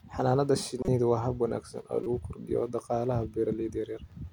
Xannaanada shinnidu waa hab wanaagsan oo lagu kordhiyo dakhliga beeralayda yaryar.